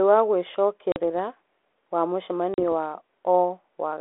wa gwĩcokerera wa mũcemanio wa o wa